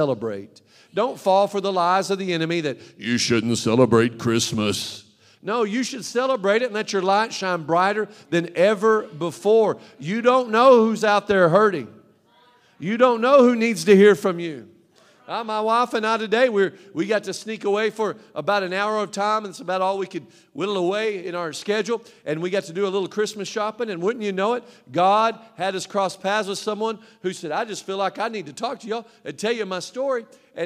celebrate. Don't fall for the lies of the enemy that you shouldn't celebrate Christmas. No, you should celebrate it and let your light shine brighter than ever before. You don't know who's out there hurting. You don't know who needs to hear from you. Uh, my wife and I today, we we got to sneak away for about an hour of time, and it's about all we could whittle away in our schedule. And we got to do a little Christmas shopping, and wouldn't you know it, God had us cross paths with someone who said, I just feel like I need to talk to y'all and tell you my story.